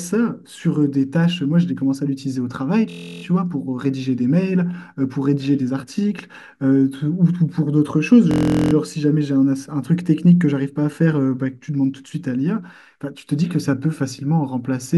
ça, sur euh, des tâches, moi je l'ai commencé à l'utiliser au travail, tu vois, pour rédiger des mails, euh, pour rédiger des articles, euh, tout- ou, ou pour d'autres choses, genre si jamais j'ai un, as- un truc technique que j'arrive pas à faire, euh, bah, que tu demandes tout de suite à l'IA. Enfin, tu te dis que ça peut facilement remplacer